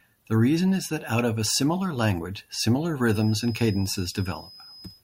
The reason is that out of a similar language, similar rhythms and cadences develop.